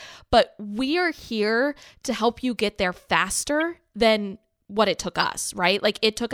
but we are here to help you get there faster than what it took us, right? Like it took